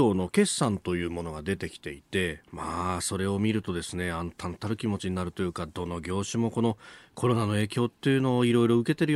業の決算というものが出てきていて、まあ、それを見るとですね、暗淡たる気持ちになるというか、どの業種もこのコロナの影響っていうのをいろいろ受けてる